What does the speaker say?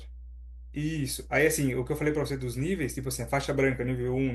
Isso. Aí, assim, o que eu falei para você dos níveis, tipo assim, a faixa branca, nível um